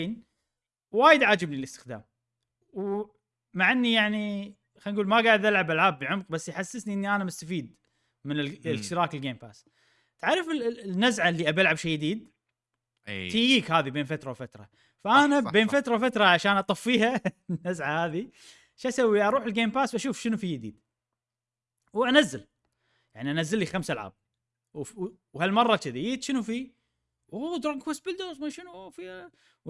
الحين وايد عاجبني الاستخدام ومع اني يعني خلينا نقول ما قاعد العب العاب بعمق بس يحسسني اني انا مستفيد من الاشتراك الجيم باس تعرف النزعه اللي ابي العب شيء جديد أيه. تجيك هذه بين فتره وفتره فانا صح بين صح فتره وفتره عشان اطفيها النزعه هذه شو اسوي اروح الجيم باس واشوف شنو في جديد وانزل يعني انزل لي خمس العاب وهالمره كذي شنو في اوه درون كويست بيلدرز ما شنو في